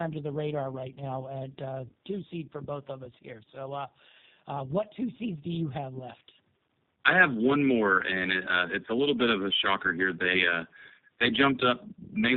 under the radar right now, and two seed for both of us here. So what two seeds do you have left? I have one more, and it, it's a little bit of a shocker here. They they jumped up mainly